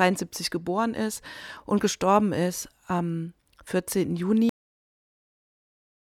geboren ist und gestorben ist am 14. Juni